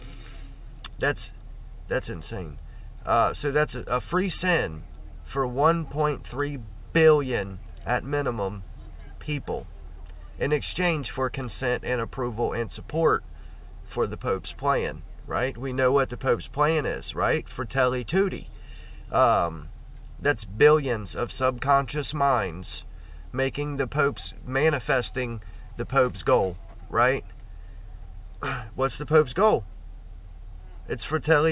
That's that's insane. Uh, so that's a, a free sin for 1.3 billion at minimum people in exchange for consent and approval and support for the Pope's plan, right? We know what the Pope's plan is, right? For Tutti. Um, that's billions of subconscious minds making the Pope's, manifesting the Pope's goal, right? What's the Pope's goal? It's Fratelli